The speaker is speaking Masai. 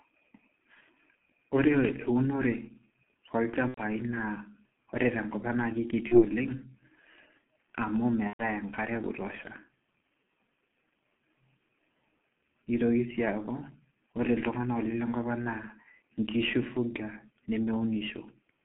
ore eunore tolchambai naa ore tenkop ang naa kikiti oleng amu meetay enkare e kutosha nitoki sii aku ore iltung'anak oleng lenkop ang naa inkishu ifuga nemeunisho.